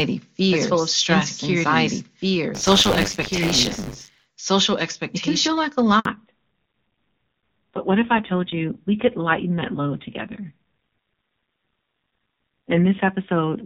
It's full of stress, anxiety, fears, insecurities, social expectations. It can feel like a lot. But what if I told you we could lighten that load together? In this episode,